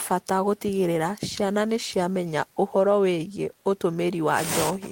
bata gũtigĩrĩra ciana nĩ ciamenya ũhoro wĩĩgie ũtũmĩri wa njohi,